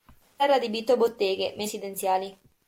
era adibito a botteghe, mentre residenziali.